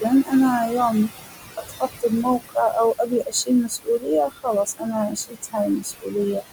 ، أنا يوم أتحط بموقع أو أبى أشيل مسؤولية خلاص أنا شلت هاى المسؤولية